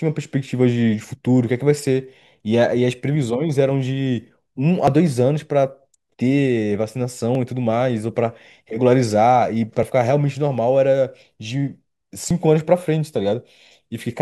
uma perspectiva de, de futuro, o que é que vai ser. E, a- e as previsões eram de um a dois anos pra ter vacinação e tudo mais, ou pra regularizar, e pra ficar realmente normal era de cinco anos pra frente, tá ligado? E fiquei,